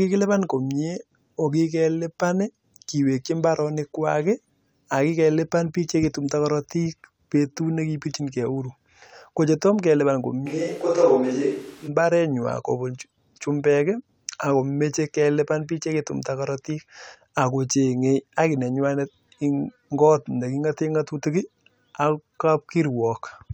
komnyee kikiwekchi mbaronik kwak ko chetomo kelipan komnyee kotakomeche mbaret ngwaa akelipan icheket chekitumta karatik akochenge haki nenyanet eng kot nekingatee ngatutik ak kapkirwok